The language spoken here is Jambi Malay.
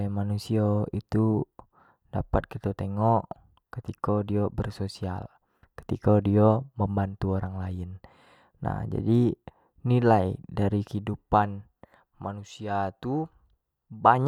manusio itu dapat kito tengok ketiko dio ber social ketiki dio membantu orang lain nah jadi nilai dari kehidupan manusia tu banyak